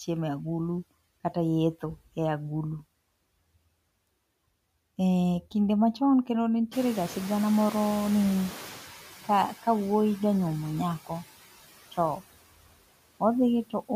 chiemo e agulu kata yetho e agulu. Ee kinde machon kendo ne nitierega sigana moro ni ka wuoyi dwa nyuomo nyako to odhi to